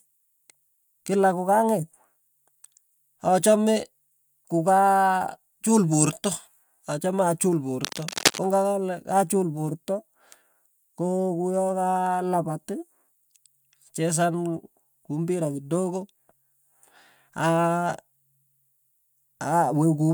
kila kokang'et, achame kokaa chul poroto, achame achul porto, kong'akale kachul porto ko kuyo kalapat, chesan mbira kidogo, aa kue ku